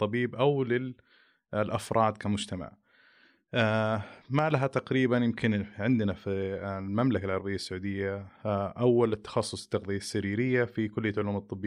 كطبيب أو للأفراد كمجتمع آه، ما لها تقريبا يمكن عندنا في المملكة العربية السعودية أول التخصص التغذية السريرية في كلية العلوم الطبية